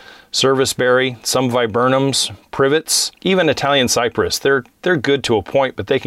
serviceberry, some viburnums, privets, even Italian cypress. They're they're good to a point, but they can